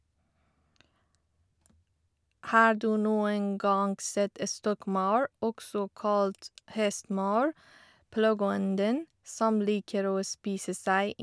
Har du noen gang sett stokkmaur, også kalt hestemaur, plageånden som liker å spise seg